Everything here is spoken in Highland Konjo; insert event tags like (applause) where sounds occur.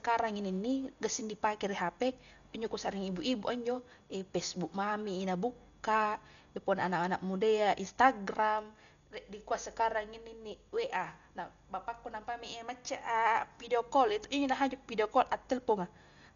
sekarang inne nni gassing dipake ri hp injo kusarring ibu-ibu a njo, (hesitation) pesbuk mami i nabukka, (hesitation) punna anak-anak mudayya instagram, rie dikua sekarang inni nni, wa, nah bapakku nampaimi iya macca a pidio kol, iya to ji nahaju pidio kol attelponga,